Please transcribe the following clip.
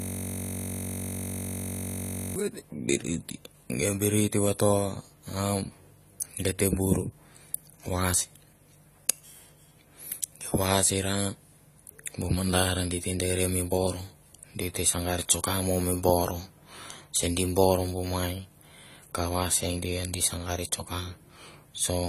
nge birit vato, age di te siger tsoka mo bor se di bor bu mai kava se dia kava se dia di sigar tsoka so